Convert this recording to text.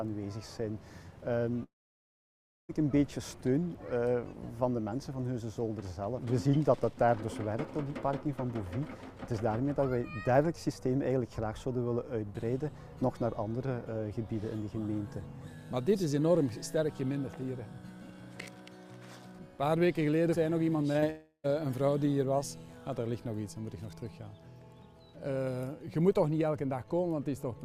aanwezig zijn. Ehm, een beetje steun eh, van de mensen van Heusden-Zolder zelf. We zien dat dat daar dus werkt op die parking van Bouvier. Het is daarmee dat wij dergelijk systeem eigenlijk graag zouden willen uitbreiden, nog naar andere eh, gebieden in de gemeente. Maar dit is enorm sterk geminderd hier. Een paar weken geleden zei nog iemand mij, eh, een vrouw die hier was, ah, daar ligt nog iets, dan moet ik nog teruggaan. je moet toch niet elke dag komen, want het is toch